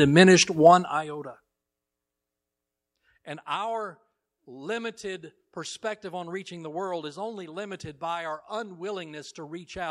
diminished one iota. And our limited perspective on reaching the world is only limited by our unwillingness to reach